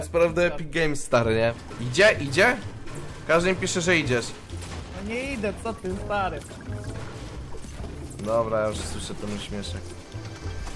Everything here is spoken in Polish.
sprawdę Epic Games, stary, nie? Idzie, idzie? Każdy mi pisze, że idziesz nie idę, co ty stary? Dobra, ja już słyszę ten uśmieszek.